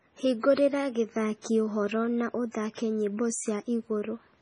hingũrira gĩthaaki ũhoro na ũthaake nyĩmbo cia igũrũ